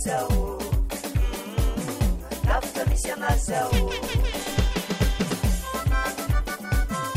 lafota misianazao mm,